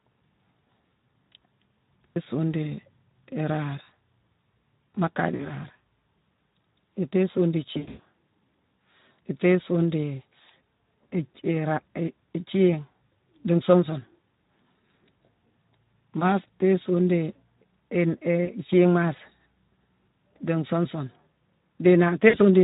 dii songune dii iraare, ma kaye dii iraare, itééghi songune dii nthiigh, itééghi songune dii i-iraare-i-iithiigh dii nsuun sune, mass tééghi songune dii-i-i-ithiigh mass dii nsuun sune dii-inaane-tééghi songune dii